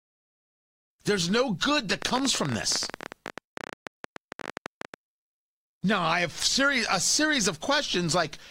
There's no good that comes from this. Now, I have series, a series of questions like,